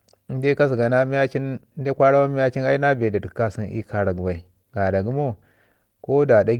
in ka zəgna miya cin ai na bee da ɗiki kasau i karak bai gaɗa yəmo ko da ɗagai